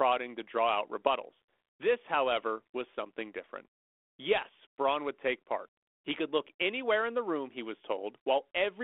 prodding to draw out rebuttals. This, however, was something different. Yes, Braun would take part. He could look anywhere in the room, he was told, while